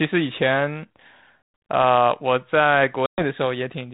实以前呃我在国的时候也挺经